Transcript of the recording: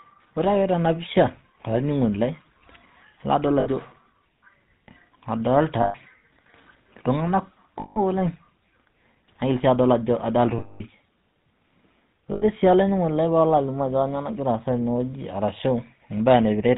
Orw ake tenapisha ilo adol ajo adolita ltunganak kumok oleng naigil si adol ajo adolita ore si olaininingoni lai palo alimu ajo kanyio nagira aasa tene arashu mbaa naipirta